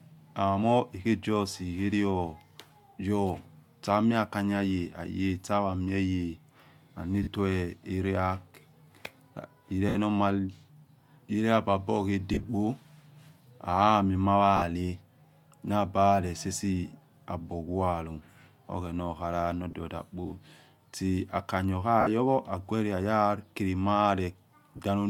hamo ekhe justi herioyo tsa mia kha niya ye aye tsawa mie ye adetue area ue normally lle ababohedokpo halamiomalale, nabare sesagbor gwala oghena okhala nodo dakpo tsi akhaya nya okhayo, aguero aya kole marare